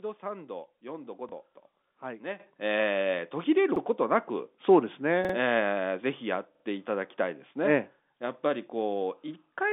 度、3度、4度、5度と。はい。ね。ええ途切れることなく。そうですね。ええぜひやっていただきたいですね。えやっぱりこう、1回、2